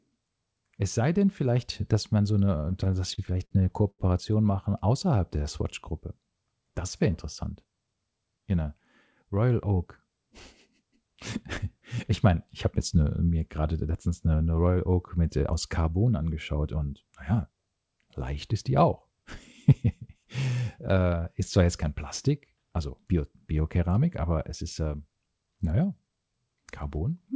Es sei denn vielleicht, dass man so eine, dass sie vielleicht eine Kooperation machen außerhalb der Swatch-Gruppe. Das wäre interessant. In der Royal Oak. ich meine, ich habe jetzt eine, mir gerade letztens eine, eine, Royal Oak mit äh, aus Carbon angeschaut und naja, leicht ist die auch. äh, ist zwar jetzt kein Plastik, also Bio, Biokeramik, aber es ist, äh, naja, Carbon.